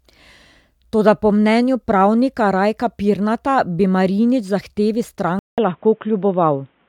Toda po mnenju pravnika Rajka Pirnata bi Marinič zahtevi stranke lahko kljuboval.